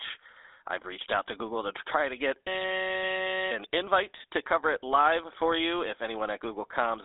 I've reached out to Google to try to get an invite to cover it live for you. If anyone at Google Comms